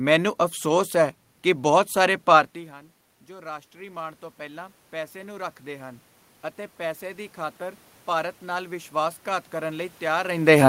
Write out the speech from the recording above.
ਮੈਨੂੰ ਅਫ਼ਸੋਸ ਹੈ ਕਿ ਬਹੁਤ ਸਾਰੇ ਭਾਰਤੀ ਹਨ ਜੋ ਰਾਸ਼ਟਰੀ ਮਾਣ ਤੋਂ ਪਹਿਲਾਂ ਪੈਸੇ ਨੂੰ ਰੱਖਦੇ ਹਨ ਅਤੇ ਪੈਸੇ ਦੀ ਖ਼ਾਤਰ ਭਾਰਤ ਨਾਲ ਵਿਸ਼ਵਾਸਘਾਤ ਕਰਨ ਲਈ ਤਿਆਰ ਰਹਿੰਦੇ